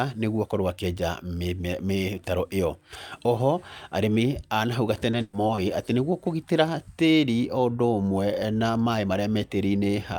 nĩguo akorwo akĩenja mĩtaro ĩyo. Oho arĩmi a na hau gatene nĩ moĩ atĩ nĩguo kũgitĩra tĩri o ũndũ ũmwe na maaĩ marĩa me tĩri-inĩ